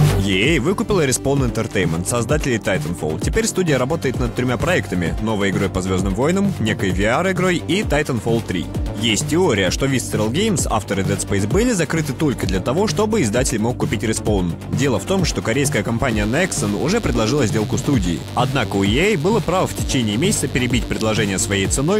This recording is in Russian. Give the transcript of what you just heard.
EA выкупила Respawn Entertainment, создателей Titanfall. Теперь студия работает над тремя проектами — новой игрой по Звездным войнам, некой VR-игрой и Titanfall 3. Есть теория, что Visceral Games, авторы Dead Space, были закрыты только для того, чтобы издатель мог купить Respawn. Дело в том, что корейская компания Nexon уже предложила сделку студии. Однако у EA было право в течение месяца перебить предложение своей ценой,